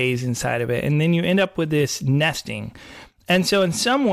days inside of it. And then you end up with this nesting. And so, in some